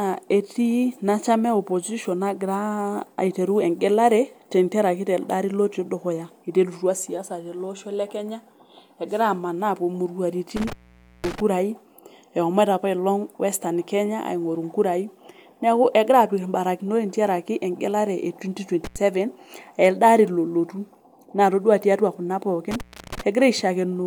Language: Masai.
naa etii ina shama e opposition nagira airetu engelare tenkaraki elde ari otii dukuya. Iterutua siasa telosho le Kenya egira amanaa apuo imuruaritin inkurai eshomoita apailong' western Kenya aingoru inkurai, neeku egira aapik ibarakinot tentiaraki engelare e twenty twenty seven elde ari lolotu naa todua tiatua kuna pookin egira aishakenoo